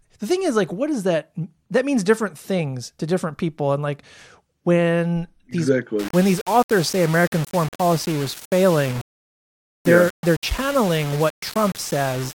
thing is, like, what is that? That means different things to different people, and like when these exactly. when these authors say American foreign policy was failing, they're yeah. they're channeling what Trump says